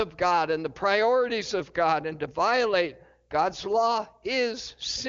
of God and the priorities of God and to violate God's law is